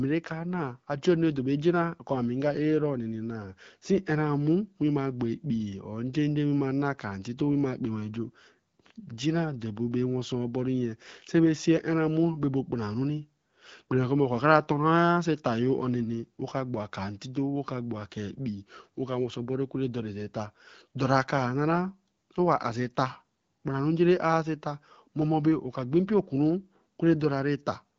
ra ka nai acho anu ra do abo nji nah bae ka ar oone see ara nmu gbe expi ra fo do s oom see ara er njejen in ma και ntito mma kpen we ju, jima do sobot sets owensoboru yen sai bai seen kara babe okparan woni bere kor a ka mur kera so tan yo. Abe sin ekwo abe nari ve nmu arreni, eta bi arebi see